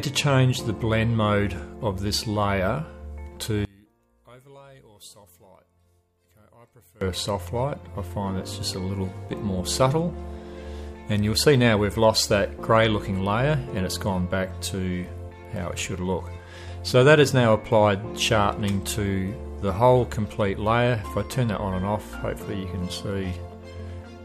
to change the blend mode of this layer to overlay or soft light. Okay, I prefer soft light. I find it's just a little bit more subtle. And you'll see now we've lost that grey looking layer and it's gone back to how it should look. So that is now applied sharpening to the whole complete layer. If I turn that on and off, hopefully you can see